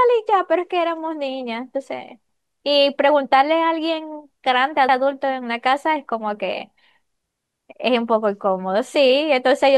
sale y ya, pero es que éramos niñas, entonces. Y preguntarle a alguien grande, adulto en la casa es como que es un poco incómodo, sí. Entonces yo